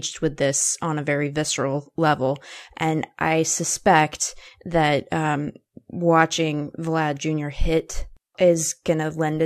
with this on a very visceral level, and I suspect that um, watching Vlad Jr. hit is going to lend